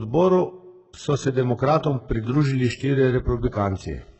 odboru so se demokratom pridružili štirje republikanci.